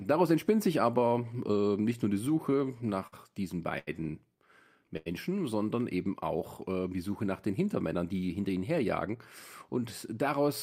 daraus entspinnt sich aber äh, nicht nur die Suche nach diesen beiden Menschen, sondern eben auch äh, die Suche nach den Hintermännern, die hinter ihnen herjagen. Und daraus